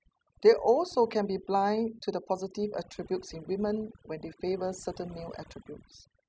they also can be blind to the positive attributes in women when they favour certain male attributes